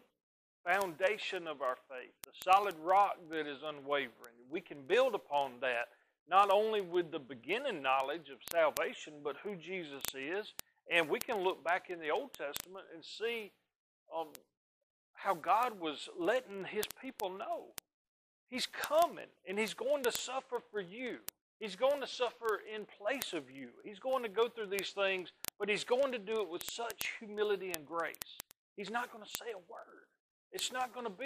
foundation of our faith, the solid rock that is unwavering. We can build upon that not only with the beginning knowledge of salvation, but who Jesus is. And we can look back in the Old Testament and see um, how God was letting his people know He's coming and He's going to suffer for you. He's going to suffer in place of you. He's going to go through these things, but he's going to do it with such humility and grace. He's not going to say a word. It's not going to be